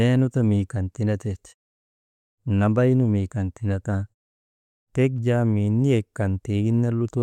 neenu ta miikan tindatee ti, nambaynu mii kan tindatan, tek jaa mii niyek kan tiigin ner lutoonu